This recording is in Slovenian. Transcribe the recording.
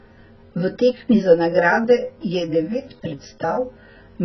V tekmi za nagrade je devet predstav,